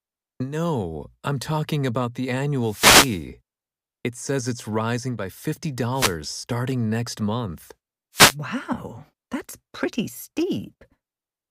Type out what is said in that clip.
No, I'm talking about the annual fee. It says it's rising by $50 starting next month. Wow, that's pretty steep.